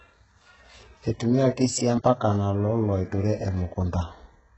Eitumiyaki sii empanka naololo aaturie emukunta.